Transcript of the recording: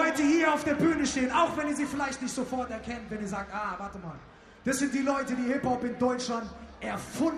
heute hier auf der Bühne stehen, auch wenn ihr sie vielleicht nicht sofort erkennt, wenn ihr sagt, ah, warte mal. Das sind die Leute, die Hip-Hop in Deutschland erfunden